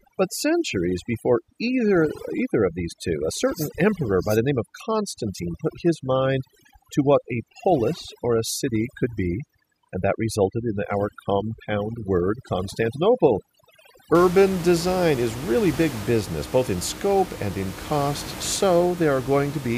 But centuries before either, either of these two, a certain emperor by the name of Constantine put his mind to what a polis or a city could be, and that resulted in our compound word Constantinople. Urban design is really big business, both in scope and in cost, so there are going to be